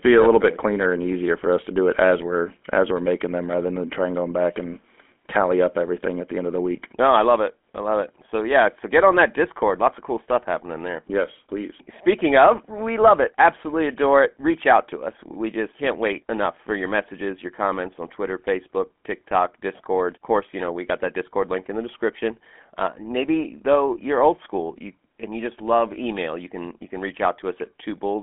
be a definitely. little bit cleaner and easier for us to do it as we're as we're making them rather than trying going back and tally up everything at the end of the week no i love it I love it. So yeah, so get on that Discord. Lots of cool stuff happening there. Yes, please. Speaking of, we love it. Absolutely adore it. Reach out to us. We just can't wait enough for your messages, your comments on Twitter, Facebook, TikTok, Discord. Of course, you know we got that Discord link in the description. Uh, maybe though you're old school, you and you just love email, you can you can reach out to us at two bulls